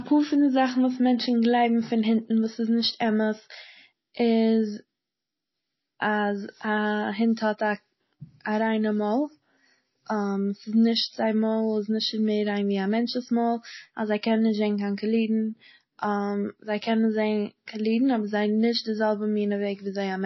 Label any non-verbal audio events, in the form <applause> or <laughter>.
פון זאכן וואס מענטשען גלייבן פון הונטס וואס ס'נישט אמת איז אז א הונט האט א ריינע מויל, <hesitation> ס'איז נישט pauseזייער מויל איז נישט מער ריין ווי א מענטש'ס מויל, אז זיי קענען נישט זעהן קיין קאלירן <hesitation> זיי קענען זעהן קאלירן אבער זיי האבן <hesitation> נישט דער זעלבע מינע וועג ווי אזוי א